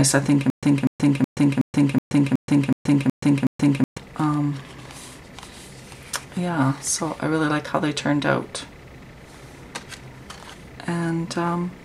nice, I think, in Um, yeah, so I really like how they turned out. And um,